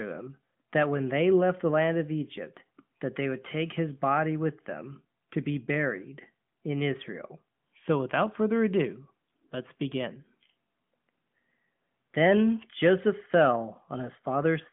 to him that when they left the land of Egypt, that they would take his body with them to be buried in Israel. So without further ado, let's begin. Then Joseph fell on his father's